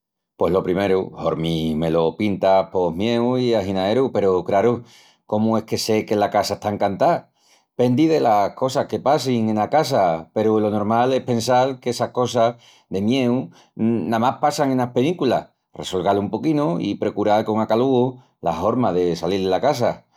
Pos lo primeru, hormi me lo pintas pos mieu i aginaeru peru, craru, comu es que sé que la casa está encantá? Pendi delas cosas que passin ena casa peru lo normal es pensal qu'essas cosas de mieu namás passan enas penículas, resolgal un poquinu i precural con acalugu la horma de salil dela casa.